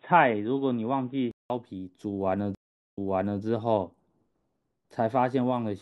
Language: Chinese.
菜如果你忘记削皮，煮完了之后才发现忘了